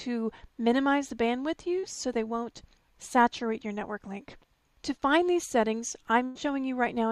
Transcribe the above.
to minimize the bandwidth use so they won't saturate your network link. To find these settings, I'm showing you right now